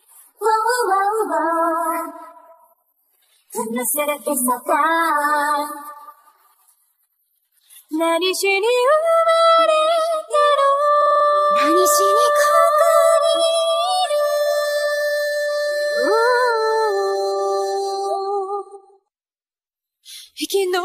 whoa, whoa. You must have to survive. 何しに生まれたの何しにここに生き